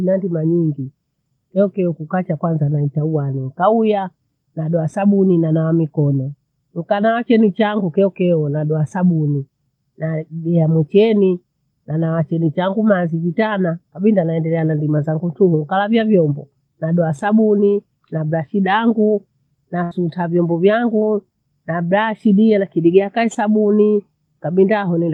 ina ndima nyingi, keokeo kukacha kwanza naeta uani. Ukauya nadoa sabuni nanawa mikono, nkanawa cheni changu keokeo nadoa sabuni nadea mucheni nawana cheni changu mazi vitana khabinda naendelea na ndima zangu tulu. Kalaviya viombo, nadoa sabuni nabrashi daangu nasunta vombo vyangu, nabrashi vile nakidegea kaisabuni kabinda hoo naenda